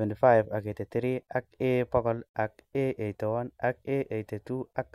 A75/83 ak A100 ak A81 ak A82 ak